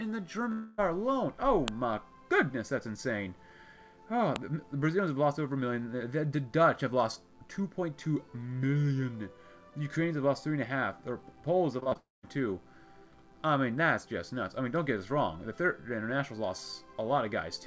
in the German Empire alone. Oh my goodness, that's insane. Oh, the, the Brazilians have lost over a million. The, the, the Dutch have lost 2.2 million. Ukrainians have lost 3.5, or Poles have lost 2.2. I mean, that's just nuts. I mean, don't get us wrong. The Third International's lost a lot of guys,